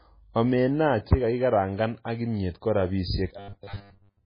Omena chekakikarankan ak kimnyet ko rapishek ata?